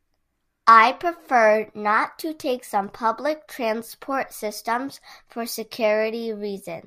I prefer not to take some public transport systems for security reasons.